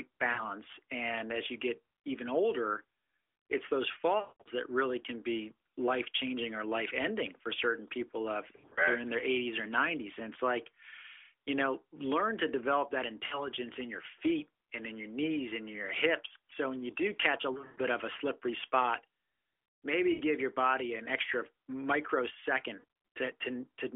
balance and as you get even older it's those falls that really can be life changing or life ending for certain people of once right. they're in their 80s or 90s and it's like you know, learn to develop that intelligence in your feet and in your knees and your hips. So when you do catch a little bit of a slippery spot, maybe give your body an extra microsecond to, to, to